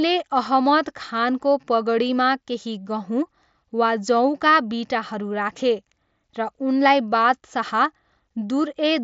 अहमद खानको पगडीमा केही गहुँ वा जौका बिटाहरू राखे र उनलाई बादशाह, दुर ए